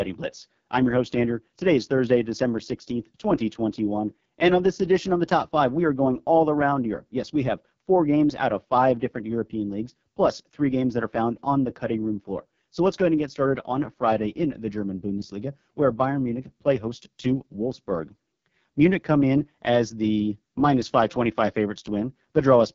Betting Blitz. I'm your host, Andrew. Today is Thursday, December 16th, 2021, and on this edition of the Top 5, we are going all around Europe. Yes, we have four games out of five different European leagues, plus three games that are found on the cutting room floor. So let's go ahead and get started on Friday in the German Bundesliga, where Bayern Munich play host to Wolfsburg. Munich come in as the minus 525 favorites to win, the draw is